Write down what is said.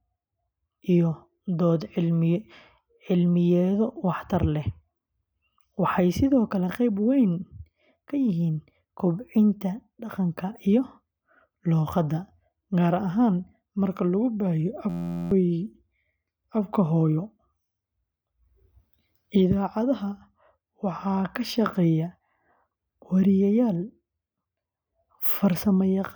iyo dood cilmiyeedyo wax-tar leh. Waxay sidoo kale qeyb weyn ka yihiin kobcinta dhaqanka iyo luqadda, gaar ahaan marka lagu baahiyo hooyo sida af-Soomaaliga. Idaacadaha waxaa ka shaqeeya weriyeyaal, farsamayaqaano,